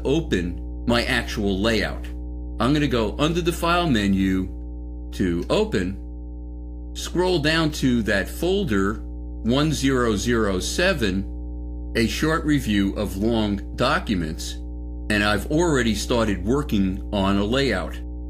open my actual layout. I'm going to go under the File menu to Open, scroll down to that folder 1007, a short review of long documents, and I've already started working on a layout.